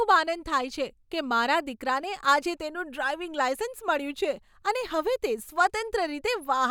ખૂબ આનંદ થાય છે કે મારા દીકરાને આજે તેનું ડ્રાઇવિંગ લાઇસન્સ મળ્યું છે અને હવે તે સ્વતંત્ર રીતે વાહન